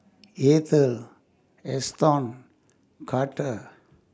Eathel Eston Carter